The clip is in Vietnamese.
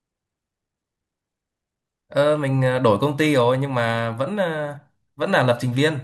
ờ, mình à, đổi công ty rồi nhưng mà vẫn à, vẫn là lập trình viên,